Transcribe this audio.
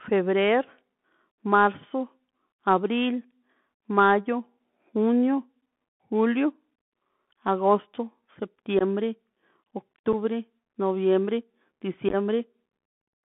febrer marzu abril mayo junio julio agosto septiembre octubre noviembre diciembre